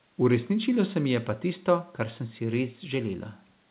Uresničilo se mi je pa tisto, kar sem si res želela.